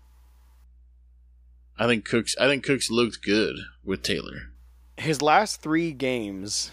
I think Cooks. I think Cooks looked good with Taylor. his last three games.